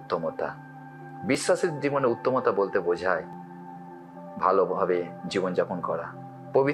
উত্তমতা বিশ্বাসের জীবনে উত্তমতা বলতে বোঝায় ভালোভাবে জীবনযাপন করা পবিত্র